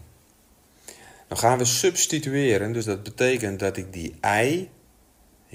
Dan gaan we substitueren, dus dat betekent dat ik die i,